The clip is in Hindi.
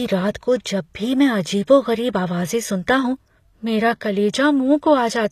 रात को जब भी मैं अजीबो गरीब आवाज़ें सुनता हूँ, मेरा कलेजा मुँह को आ जाता